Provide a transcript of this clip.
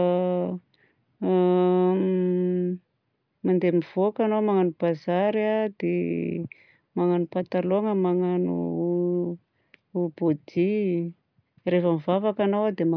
mandeha mivoaka anao magnano bazary a dia magnano patalôgna, magnano body; rehefa mivavaka anao dia